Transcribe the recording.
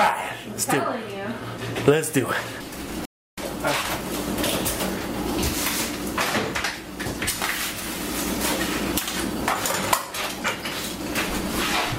right. Let's I'm do it. you. Let's do it.